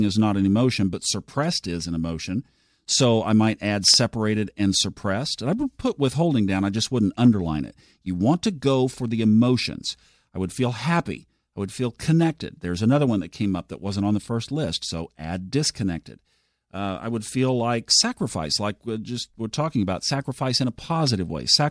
is not an emotion, but suppressed is an emotion. So I might add separated and suppressed. And I would put withholding down, I just wouldn't underline it. You want to go for the emotions. I would feel happy. I would feel connected. There's another one that came up that wasn't on the first list. So add disconnected. Uh, I would feel like sacrifice, like we're just we're talking about sacrifice in a positive way,